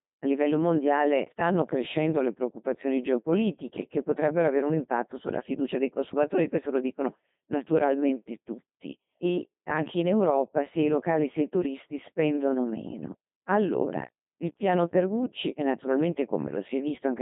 a livello mondiale stanno crescendo le preoccupazioni geopolitiche che potrebbero avere un impatto sulla fiducia dei consumatori, questo lo dicono naturalmente tutti. E anche in Europa sia i locali sia i turisti spendono meno. Allora, il piano per Gucci, e naturalmente come lo si è visto anche